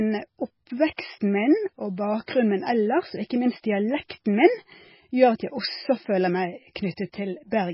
oppveksten min og bakgrunnen min ellers, og ikke minst dialekten min, gjør at jeg også føler meg knyttet til Bergen.